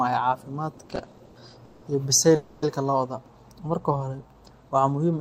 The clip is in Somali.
cafimaadka iyo biselka lodha, waxaa muhiim